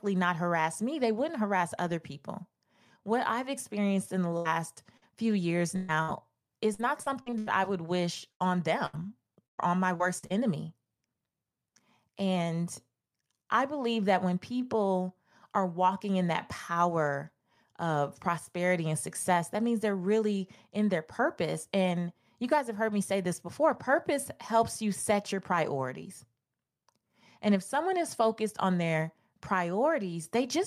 not harass me, they wouldn't harass other people. What I've experienced in the last few years now is not something that I would wish on them or on my worst enemy. And I believe that when people are walking in that power of prosperity and success, that means they're really in their purpose. And you guys have heard me say this before purpose helps you set your priorities. And if someone is focused on their priorities, they just don't